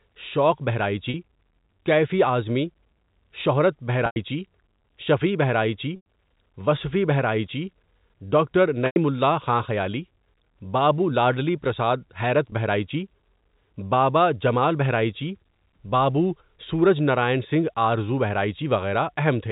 شوق بہرائچی، کیفیؔ اعظمی، شہرت بہرائچی، شفیع ؔ بہرائچی، وصفیؔ بہرائچی، ڈاکڑ نعیم اللہ خاں خیالیؔ ،بابو لاڈلی پرساد حیرتؔ بہرائچی، بابا جمال بہرائچی، بابو سورج نرائن سنگھ آرزوؔ بہرائچی وغیرہ اہم تھے.